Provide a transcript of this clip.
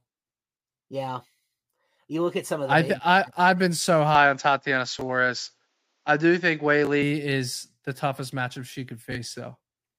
Yeah. You look at some of the I, th- I I've been so high on Tatiana Suarez. I do think Weili is the toughest matchup she could face though.